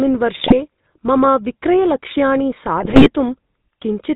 वर्षे मम विक्रयलक्ष्याणि साधयितुं किञ्चित्